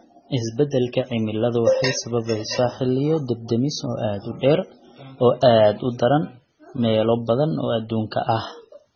Isbeddelka cimiladu waxay sababaysaa xilliyo dab-damis oo aad u dheer oo aad u daran meelo badan oo adduunka ah.